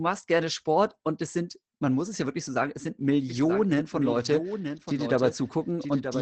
machst gerne Sport und es sind, man muss es ja wirklich so sagen, es sind Millionen von Leute, die dir dabei zugucken und die